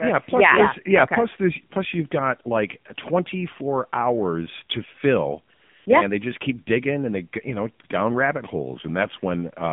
Or, yeah, plus yeah, there's, yeah okay. plus there's plus you've got like 24 hours to fill yeah. And they just keep digging and they, you know, down rabbit holes. And that's when uh,